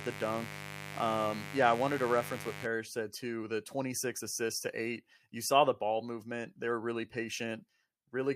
the dunk. Um, yeah, I wanted to reference what Parrish said too the 26 assists to eight. You saw the ball movement. They were really patient, really